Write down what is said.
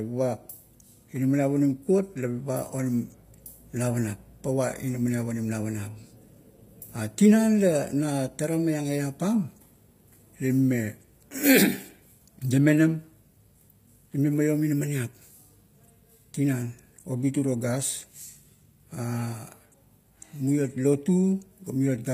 pava, inaminiap onim kuot la pava, onim navanap, pava inaminiap onim navanap. A, tinan, la natara maiang eap pam, la ime nemenam, ime maiom inaminiap, tinan. Obit uro gas, muiot lotu, ga muiot